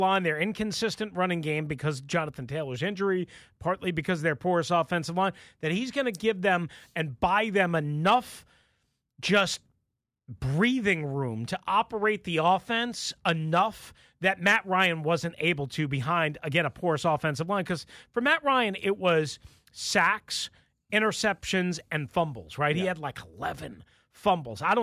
line, their inconsistent running game because Jonathan Taylor's injury, partly because their porous offensive line, that he's going to give them and buy them enough just breathing room to operate the offense enough that Matt Ryan wasn't able to behind, again, a porous offensive line. Because for Matt Ryan, it was sacks, interceptions, and fumbles, right? Yeah. He had like 11 fumbles. I don't